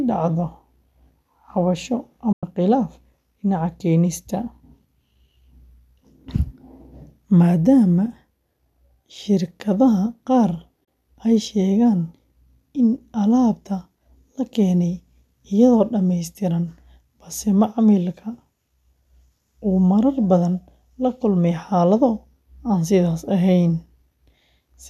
dhacdo cabasho ama khilaaf dhinaca keenista ah, maadaama shirkadaha qaar ay sheegaan in alaabta la keenay iyadoo dhammaystiran, balse macmiilka uu marar badan la kulmay xaalado aan sidaas ahayn,